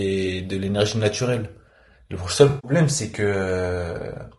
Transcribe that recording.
des, de l'énergie naturelle. Le seul problème, c'est que euh,